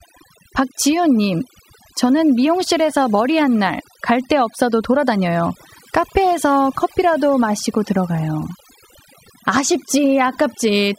박지효님, 저는 미용실에서 머리 한 날, 갈데 없어도 돌아다녀요. 카페에서 커피라도 마시고 들어가요. 아쉽지, 아깝지.